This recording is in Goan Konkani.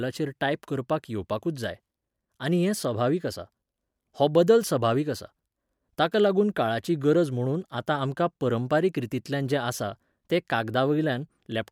मोबायलाचेर टायप करपाक येवपाकूच जाय. आनी हें सभावीक आसा. हो बदल सभावीक आसा. ताका लागून काळाची गरज म्हुणून आतां आमकां पारंपारीक रितींतल्यान जें आसा, तें कागदावयल्यान